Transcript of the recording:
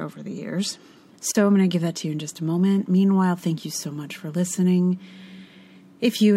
over the years. So I'm going to give that to you in just a moment. Meanwhile, thank you so much for listening. If you